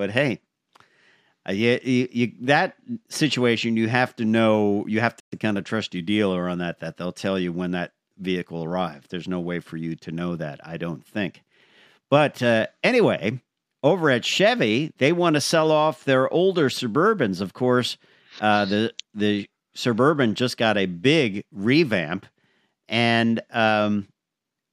But hey, you, you, you, that situation, you have to know, you have to kind of trust your dealer on that. That they'll tell you when that vehicle arrived. There's no way for you to know that, I don't think. But uh, anyway, over at Chevy, they want to sell off their older Suburbans. Of course, uh, the the Suburban just got a big revamp, and um,